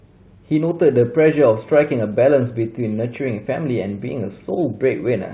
he noted the pressure of striking a balance between nurturing a family and being a sole breadwinner